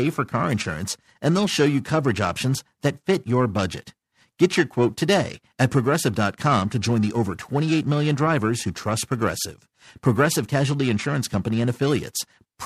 for car insurance, and they'll show you coverage options that fit your budget. Get your quote today at progressive.com to join the over 28 million drivers who trust Progressive. Progressive Casualty Insurance Company and affiliates.